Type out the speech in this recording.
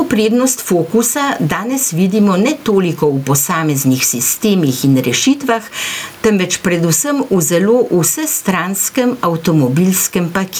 prednost focusa danes vidimo ne toliko v posameznih sistemih in rešitvah, temveč predvsem v zelo vsestranskem avtomobilskem